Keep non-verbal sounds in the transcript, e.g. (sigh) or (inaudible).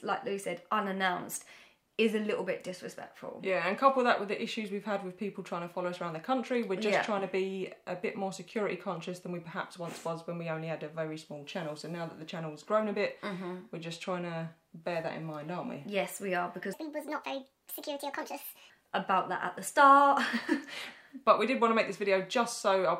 like Lou said, unannounced is a little bit disrespectful. Yeah, and couple that with the issues we've had with people trying to follow us around the country, we're just yeah. trying to be a bit more security conscious than we perhaps once was when we only had a very small channel. So now that the channel's grown a bit, mm-hmm. we're just trying to bear that in mind, aren't we? Yes, we are because we was not very security or conscious about that at the start. (laughs) but we did want to make this video just so I'll